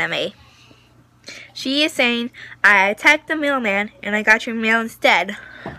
anime. She is saying, "I attacked the mailman and I got your mail instead."